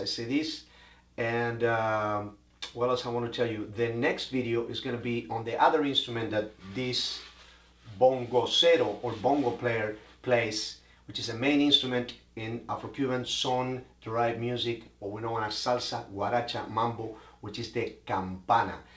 I say this. And um, what else I want to tell you? The next video is going to be on the other instrument that this bongosero or bongo player plays, which is a main instrument in Afro-Cuban son-derived music, or we know as salsa, guaracha, mambo, which is the campana.